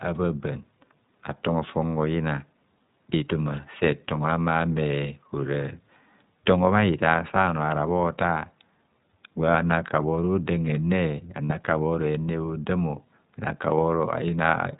aban atongho fon oyina, efoma se tongho amame hora tongho bha hitar sabhanor ara bhota anaka bhoro odam hene anaka bhoro hene hodam anka bhoro ayina